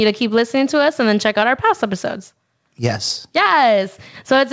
to keep listening to us and then check out our past episodes. Yes. Yes. So it's